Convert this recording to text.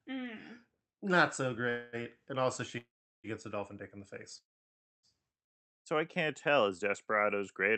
mm. not so great. And also, she gets a dolphin dick in the face. So I can't tell is Desperado's great